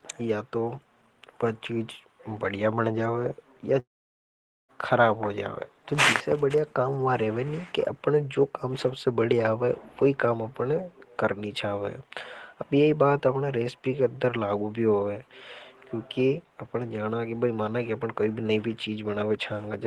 क्योंकि वह चीज कैसे बढ़िया बन जाए। या खराब हो जाए तो उस बढ़िया काम यो रेवे कि हम जो काम सबसे बढ़िया आवे तो जो काम अपन है सबसे बढ़िया आवे वही काम करनी छांवे। अब यह बात अपना रेस्पी के अंदर लागू भी होगा क्योंकि अपन जाना के बाद माना। कि कई नए भी चीज बनावों चाहूंगा